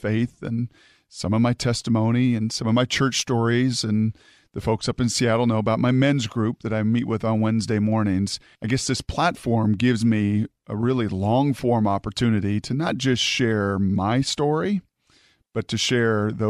faith and some of my testimony and some of my church stories, and the folks up in Seattle know about my men's group that I meet with on Wednesday mornings, I guess this platform gives me a really long form opportunity to not just share my story, but to share